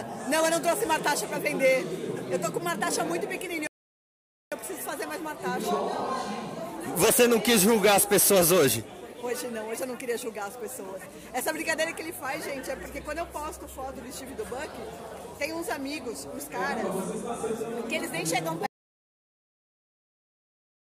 Não, eu não trouxe Martaxa para vender. Eu tô com Martaxa muito pequenininha, eu preciso fazer mais Martaxa. Você não quis julgar as pessoas hoje? Hoje não, hoje eu não queria julgar as pessoas. Essa brincadeira que ele faz, gente, é porque quando eu posto foto do Steve do Buck, tem uns amigos, uns caras, que eles nem chegam perto. Natasha,